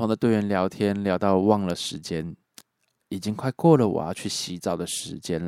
的队员聊天，聊到忘了时间，已经快过了我要去洗澡的时间